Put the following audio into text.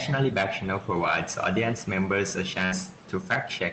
backchannel provides audience members a chance to fact-check